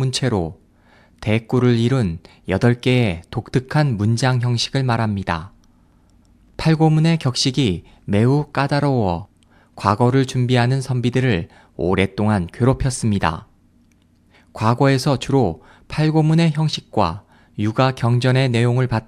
문체로 대꾸를 이룬 8개의 독특한 문장 형식을 말합니다. 팔고문의 격식이 매우 까다로워 과거를 준비하는 선비들을 오랫동안 괴롭혔습니다. 과거에서 주로 팔고문의 형식과 육아 경전의 내용을